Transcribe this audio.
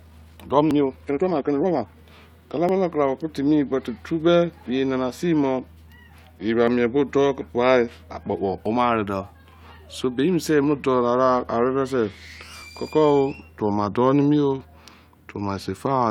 gallagalaga ke timi but tumeen yenanasemon yenana day kpoo boaa akpoke omarede so benmon se imodau are desekoko oo ikpoana adoniyoo